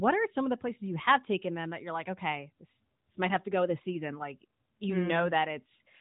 what are some of the places you have taken them that you're like, okay, this, this might have to go this season? Like you mm. know that it's